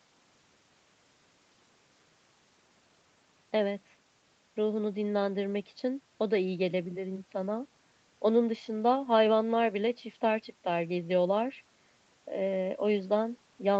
Evet. ruhunu dinlendirmek için o da iyi gelebilir insana. Onun dışında hayvanlar bile çifter çifter geziyorlar. Ee, o yüzden